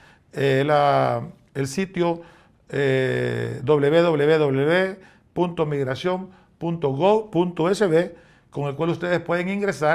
eh, el sitio eh, con el cual ustedes pueden ingresar